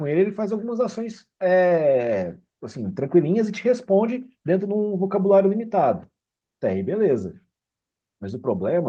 ele, ele faz algumas ações é, assim, tranquilinhas e te responde dentro de um vocabulário limitado. Até aí, beleza. Mas o problema